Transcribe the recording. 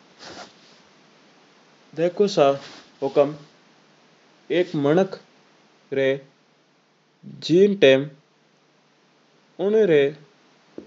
देखो सा हुकम एक मानक री जिण टाईम उन री